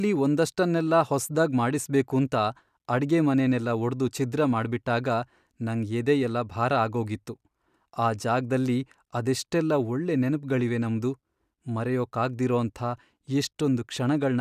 ಒಂದಷ್ಟನ್ನೆಲ್ಲ ಹೊಸ್ದಾಗ್ ಮಾಡಿಸ್ಬೇಕೂಂತ ಅಡ್ಗೆಮನೆನೆಲ್ಲ ಒಡ್ದು ಛಿದ್ರ ಮಾಡ್ಬಿಟ್ಟಾಗ ನಂಗ್ ಎದೆಯೆಲ್ಲ ಭಾರ ಆಗೋಗಿತ್ತು. ಆ ಜಾಗ್ದಲ್ಲಿ ಅದೆಷ್ಟೆಲ್ಲ ಒಳ್ಳೆ ನೆನ್ಪ್ಗಳಿವೆ ನಮ್ದು, ಮರೆಯೋಕಾಗ್ದಿರೋಂಥ ಎಷ್ಟೊಂದ್ ಕ್ಷಣಗಳ್ನ